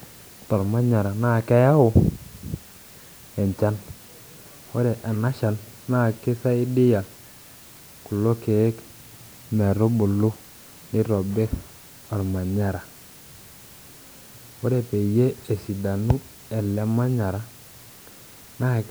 tormananyara na keyau enchan ore enashan na kisaidia kulo kiek metubulu nitobir ormanyara ore pesidanu elee manyara na